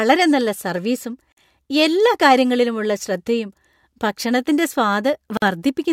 വളരെ നല്ല സർവീസും ,എല്ലാ കാര്യങ്ങളിലുമുള്ള ശ്രദ്ധയും ഭക്ഷണത്തിന്‍റെ സ്വാദ് വർദ്ധിപ്പിക്കുന്നു.